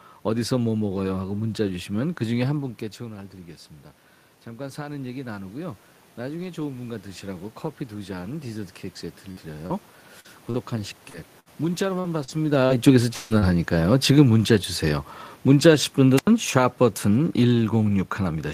어디서 뭐 먹어요 하고 문자 주시면 그중에 한 분께 전화를 드리겠습니다. 잠깐 사는 얘기 나누고요. 나중에 좋은 분과 드시라고 커피 두 잔 디저트 케이크 세트를 드려요. 고독한 식객 문자로만 받습니다. 이쪽에서 전화하니까요. 지금 문자 주세요. 문자 하실 분들은 샵 버튼 1061입니다샵